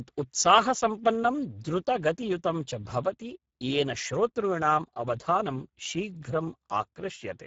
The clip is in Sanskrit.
उत्साहसम्पन्नं द्रुतगतियुतं च भवति, येन श्रोतृॄणां अवधानम् शीघ्रम् आकृष्यते।